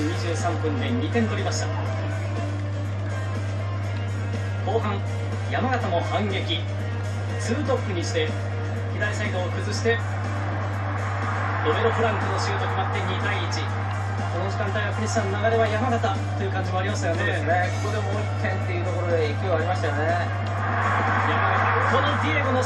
23分で2点取りました後半山形も反撃ツートップにして左サイドを崩してロメロ・フランクのシュート決まって2対1この時間帯はクリスさん流れは山形という感じもありましたよね、ね、ここでもう1点っていうところで勢いありましたよね山形このディエゴの